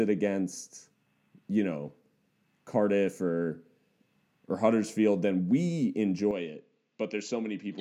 it against, you know, Cardiff or or Huddersfield, then we enjoy it. But there's so many people